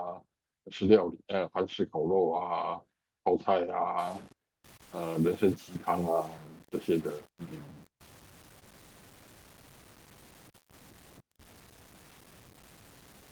啊，吃料理，呃，韩式烤肉啊，泡菜啊，呃，人参鸡汤啊这些的。嗯，